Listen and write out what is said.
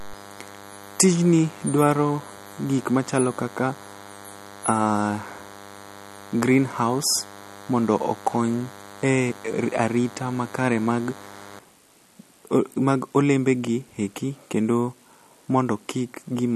Tijni dwaro gikmachalo kaka ah green house mondo okony e arita makare mag olembegi eki kendo mondo kik